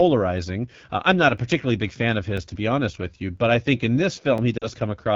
polarizing. Uh, I'm not a particularly big fan of his, to be honest with you, but I think in this film, he does come across